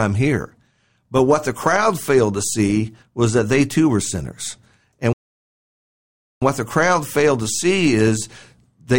I'm here. But what the crowd failed to see was that they too were sinners. And what the crowd failed to see is they